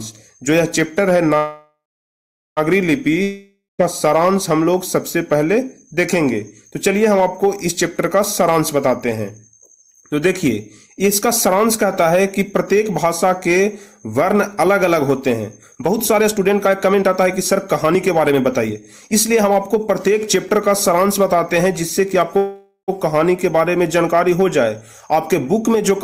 जो यह चैप्टर है नागरी लिपि इसका सारांश हम लोग सबसे पहले देखेंगे तो चलिए हम आपको इस चैप्टर का सारांश बताते हैं तो देखिए इसका सारांश कहता है कि प्रत्येक भाषा के वर्ण अलग अलग होते हैं बहुत सारे स्टूडेंट का एक कमेंट आता है कि सर कहानी के बारे में बताइए इसलिए हम आपको प्रत्येक चैप्टर का सारांश बताते हैं जिससे कि आपको कहानी के बारे में जानकारी हो जाए आपके बुक में जो